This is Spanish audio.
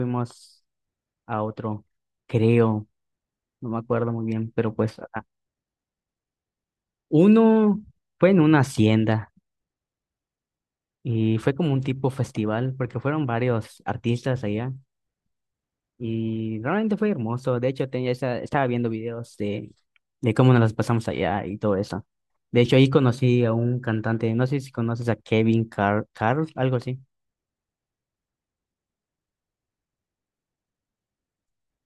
fuimos a otro, creo, no me acuerdo muy bien, pero pues a- uno fue en una hacienda y fue como un tipo festival porque fueron varios artistas allá y realmente fue hermoso. De hecho, tenía esa- estaba viendo videos de, de cómo nos las pasamos allá y todo eso. De hecho, ahí conocí a un cantante, no sé si conoces a Kevin Car Carl, algo así.